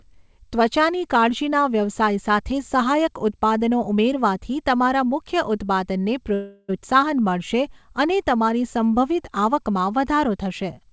ત્વચાની કાળજીના વ્યવસાય સાથે સહાયક ઉત્પાદનો ઉમેરવાથી તમારા મુખ્ય ઉત્પાદનને પ્રોત્સાહન મળશે અને તમારી સંભવિત આવકમાં વધારો થશે.